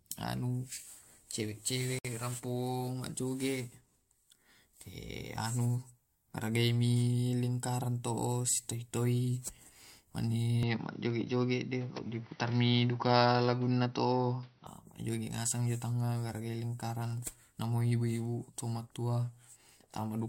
simpungasengi to sipacaritami ngasangmi to